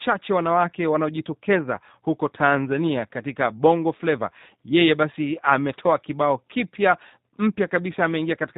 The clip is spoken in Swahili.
wachache wanawake wanaojitokeza huko Tanzania katika Bongo Flava. Yeye basi ametoa kibao kipya mpya kabisa ameingia katika